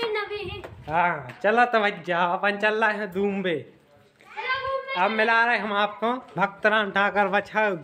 बन्ना बे है हाँ चलो तो भैया अपन चल रहे हैं दूम्बे अब मिला रहे हम आपको भक्तराम ठाकर बछा